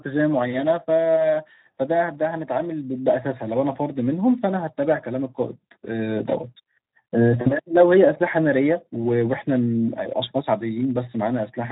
معينه ف فده ده هنتعامل ب- باساسها لو انا فرد منهم فانا هتبع كلام القائد آه، دوت آه، تمام لو هي أسلحة نارية و- وإحنا م- أشخاص عاديين بس معانا أسلحة